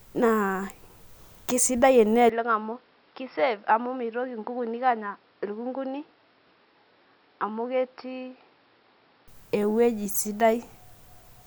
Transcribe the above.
naa kisidai ene oleng amu, ki safe amu mitoki inkukuni anya ilukunkuni amu ketii ewueji sidai